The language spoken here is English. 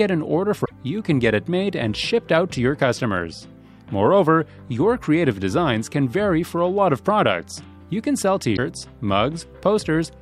get an order for you can get it made and shipped out to your customers. Moreover, your creative designs can vary for a lot of products. You can sell t-shirts, mugs, posters,